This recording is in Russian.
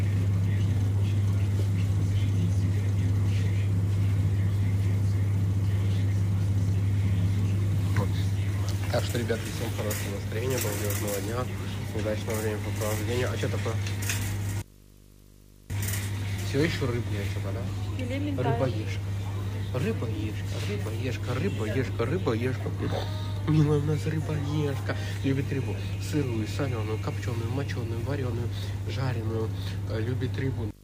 Так что, ребят, всем хорошего настроения, балдежного дня, удачного времени времяпрепровождения. А что такое? Все еще рыбнячка, да? Рыба рыба рыба Рыбоежка. рыба рыбоежка, рыба рыбоежка. Милая у нас рыбоежка. Любит рыбу сырую, соленую, копченую, моченую, вареную, жареную. Э, любит рыбу